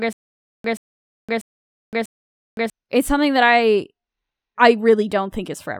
it's something that I I really don't think is for